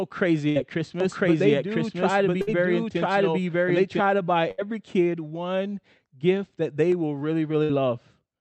crazy at Christmas, but they do try to be very intentional, and they try to buy every kid one gift that they will really, really love.